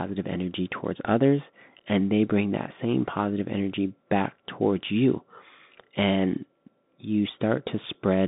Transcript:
positive energy towards others, and they bring that same positive energy back towards you. And you start to spread